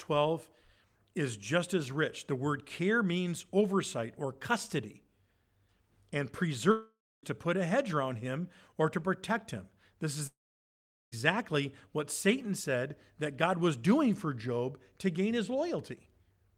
12 is just as rich. The word care means oversight or custody, and preserve to put a hedge around him or to protect him. This is exactly what Satan said that God was doing for Job to gain his loyalty.